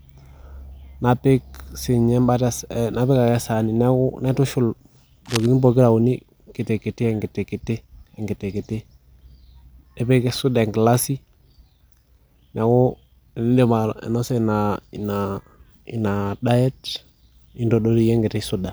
napik sii ninye embata pokira uni ekiti enkiti nepik suda enkilasi naok tenaidip ainosa ina daet nintodoyierie enkiti suda